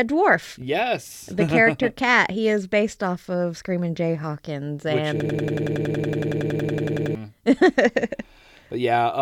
Dwarf. Yes. The character Cat. He is based off of Screaming Jay Hawkins, and Mm-hmm. yeah.